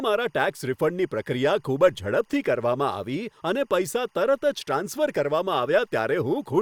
મારા ટેક્સ રિફંડની પ્રક્રિયા ખૂબ જ ઝડપથી કરવામાં આવી અને પૈસા તરત જ ટ્રાન્સફર કરવામાં આવ્યા ત્યારે હું